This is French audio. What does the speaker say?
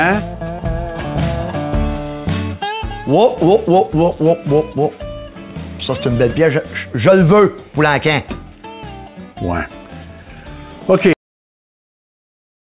Ça, c'est une belle pièce. Je, le veux, Boulanquin. Ouais. OK. l'envoyer.